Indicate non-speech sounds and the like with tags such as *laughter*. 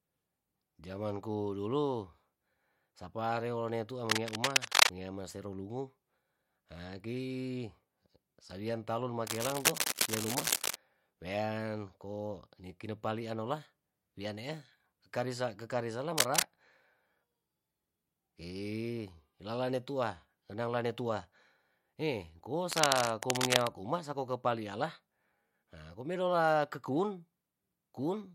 *noise* jamanku dulu sapa ore one tu amange uma pengeama aserulungu aki sawian talung makelang to lianuma wean ko nikie pali anola wianea kakarize kakarize la mera' i lalane tua lenangla le tua hee kosa komungewa kuma sako kepaliala haa komedola kekuwun kuwun